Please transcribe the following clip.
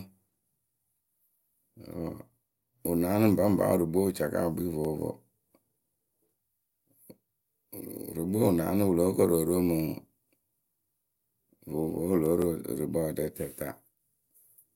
wɨ naanɨ ŋpaŋpa wɨrɨkpǝ wɨ caka wɨ kpii vovo., wɨrɨkpǝ we wɨ naanɨ wɨ lóo koru oro mɨŋ wɨ lóo ro wɨrɨkpǝ adɛ tǝta